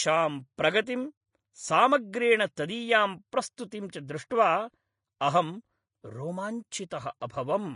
तेषां प्रगतिं, सामग्र्येण तदीयां प्रस्तुतिं च दृष्ट्वा अहं रोमाञ्चितः अभवम्।